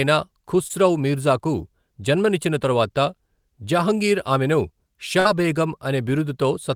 ఖుస్రౌ మీర్జాకు జన్మనిచ్చిన తరువాత జహంగీర్ ఆమెను షా బేగం అనే బిరుదుతో